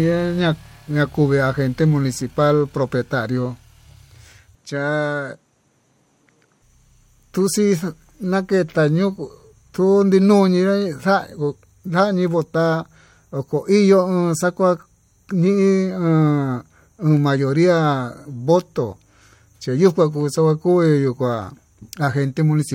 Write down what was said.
ñe'e ñá ña kuu vee agente municipal propietario chá tuxhí naketa ñoo tunii nruñi xa'nguó, xañivota oko iño uun xakuañi ón ho mayoria voto chiyuka yukuu yuye yuu kuá agente municipal,